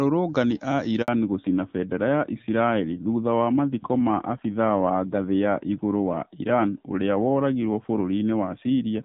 Arũrũngani a Iran gũcina bendera ya isiraĩri thutha wa mathiko ma abitha wa ngathĩ ya igũrũ wa Iran ũria woragirwo bũrũri-inĩ wa Syria